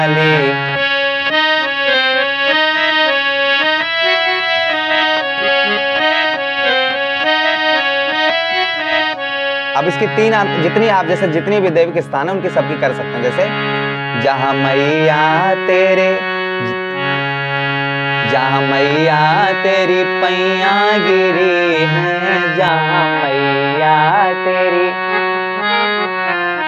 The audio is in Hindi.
वाली अब इसकी तीन आप जितनी आप जैसे जितनी भी देवी के स्थान है उनकी सबकी कर सकते हैं जैसे जहाँ मैया तेरे जहाँ मैया तेरी पैया गिरी है जहाँ मैया तेरी